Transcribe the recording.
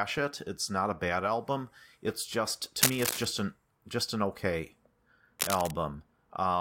it. It's not a bad album. It's just to me, it's just an just an okay album.